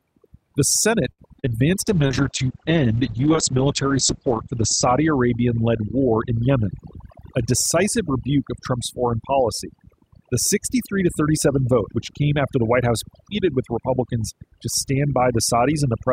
the Senate advanced a measure to end U.S. military support for the Saudi Arabian led war in Yemen, a decisive rebuke of Trump's foreign policy. The 63 to 37 vote, which came after the White House pleaded with Republicans to stand by the Saudis and the